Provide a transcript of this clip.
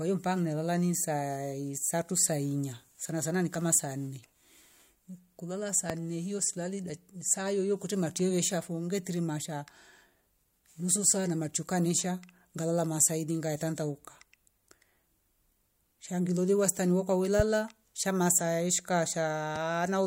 hio mpaka nalala ni saaa isatu saa inya sana sana ni kama saa nne kulala saa nne hio silali dak ni saa hiohio kutematye shafungile tiri masha nusu saa na machoka mesha ngalala masaa ilingi nga tanda huka, shangilole wastani waku wawelala sha masa heshka shaaa na